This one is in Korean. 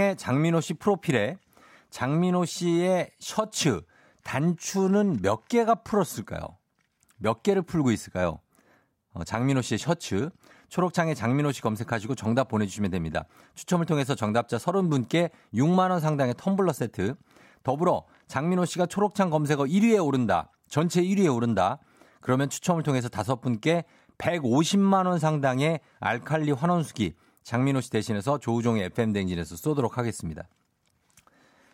장민호 씨 프로필에 장민호 씨의 셔츠 단추는 몇 개가 풀었을까요? 몇 개를 풀고 있을까요? 어, 장민호 씨의 셔츠. 초록창에 장민호 씨 검색하시고 정답 보내주시면 됩니다. 추첨을 통해서 정답자 30분께 6만원 상당의 텀블러 세트. 더불어 장민호 씨가 초록창 검색어 1위에 오른다. 전체 1위에 오른다. 그러면 추첨을 통해서 다섯 분께 150만 원 상당의 알칼리 환원수기 장민호 씨 대신해서 조우종의 FM 댕진에서 쏘도록 하겠습니다.